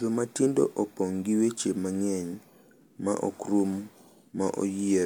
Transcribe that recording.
Joma tindo opong’ gi weche mang’eny ma okrum ma oyier